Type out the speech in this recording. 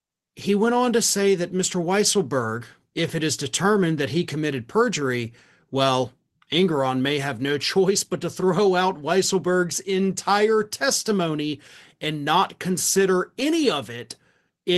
he went on to say that Mr. Weisselberg, if it is determined that he committed perjury, well, Engoron may have no choice but to throw out Weisselberg's entire testimony and not consider any of it in